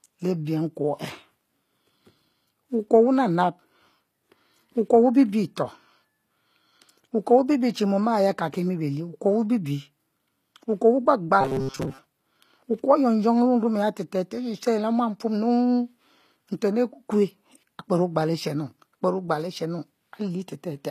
le abie nkuo e'wukuo wunab nab wukuo wubi bi itoh wukuo wubibi che mom e a'yi aka ka kie mi belie wukuo wugbal gbal wuchno wukuo wuyoung young te te te ama shero nu nten aku kue akper ogbulo ashenu agbe asheno alilie te te te